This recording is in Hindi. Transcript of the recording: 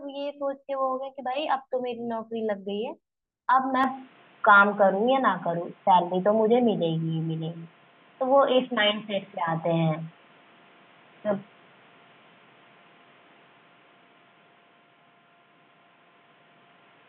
ये सोच के वो हो गया कि भाई अब तो मेरी नौकरी लग गई है अब मैं काम करूं या ना करूं सैलरी तो मुझे मिलेगी ही मिलेगी तो वो इस माइंड सेट से आते हैं तो